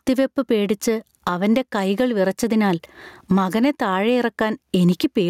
കുത്തിവെപ്പ് പേടിച്ച് അവന്‍റെ കൈകൾ വിറച്ചതിനാൽ മകനെ താഴെയിറക്കാൻ എനിക്ക്